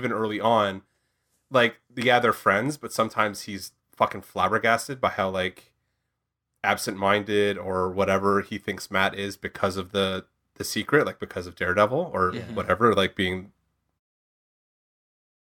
early on like yeah, they're friends, but sometimes he's fucking flabbergasted by how like absent-minded or whatever he thinks Matt is because of the the secret, like because of Daredevil or yeah. whatever, like being the man in the hood kind of thing